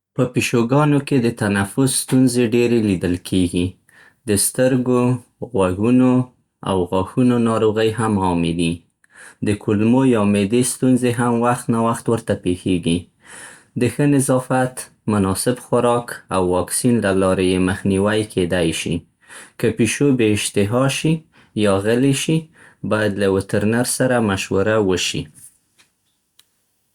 په پیشوګانو کې د تنفس ستونزې ډېرې لیدل کېږي. د سترګو، غوږونو، او غاښونو ناروغۍ هم عامې دي. د کولمو یا معدې ستونزې هم وخت ناوخت ورته پېښېږي. د ښه نظافت، مناسب خوراک، او واکسین له لارې يې مخنیوی کېدی شي. که پیشو بې‌اشتها شي، یا غلې شي، باید له وترنر سره مشوره وشي.